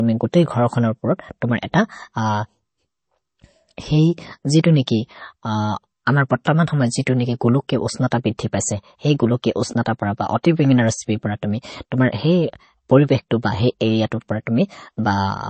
तुमि गोतेइ घरकोन पोरोद्। तुमि एत हेइ जितुनि कि। अमर् पत मन् होमए जितुनि कि गुलोके उस्नत बिधि पेसे। हेइ गुलोके उस्नत पर ब अति बिमिन रस्मि पर तुमि। तुमि हेइ पोलिपेक्तु ब हेइ अरेअ तुर् पर तुमि। भ